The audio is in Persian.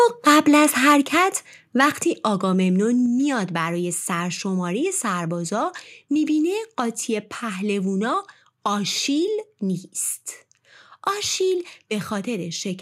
قبل از حرکت وقتی ممنون میاد برای سرشماری سربازا میبینه قاطی پهلوونا آشیل نیست آشیل به خاطر